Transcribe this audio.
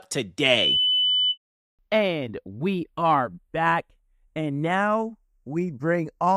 today. And we are back. And now we bring